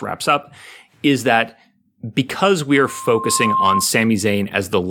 wraps up is that because we are focusing on Sami Zayn as the